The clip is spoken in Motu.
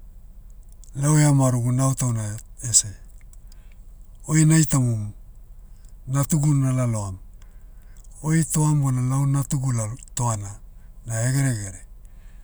Lau ehamaorogu nao tauna, ese, oi naitamum, natugu nalaloam. Oi toam bona lau natugu lal- toana, na hegeregere.